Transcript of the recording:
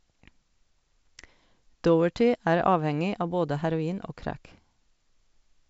Doherty er avhengig av både heroin og crack.